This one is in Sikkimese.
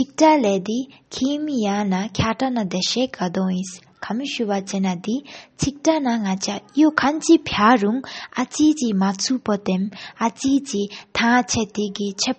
ནག་དེ་གཅིག་ཏ་ལེ་དེ་ཁིམ་ཡ་ན་ཁྲག་ན། དེ་ས་ག་དོར་ཨིན་ཁ་མི་གསུབ་ཡ། གཅིག་ཏ་ན་ཡུག་དཀའ་དི་གཅིག་ཕ་རུང་། མཆུ་པོ་དེ་མ་ཨ་ཅིག་བཧ་འོད་ཆེ་པོ་དེ།